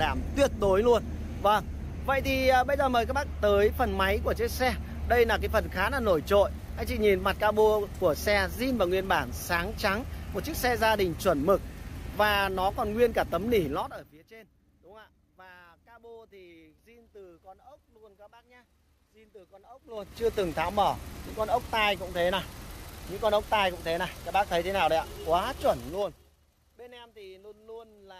đảm tuyệt đối luôn Vâng Vậy thì à, bây giờ mời các bác tới phần máy của chiếc xe Đây là cái phần khá là nổi trội Anh chị nhìn mặt cabo của xe zin và nguyên bản sáng trắng Một chiếc xe gia đình chuẩn mực Và nó còn nguyên cả tấm nỉ lót ở phía trên Đúng không ạ và cabo thì zin từ con ốc luôn các bác nhé, Zin từ con ốc luôn, chưa từng tháo mở Những con ốc tai cũng thế này Những con ốc tai cũng thế này Các bác thấy thế nào đấy ạ? Quá chuẩn luôn Bên em thì luôn luôn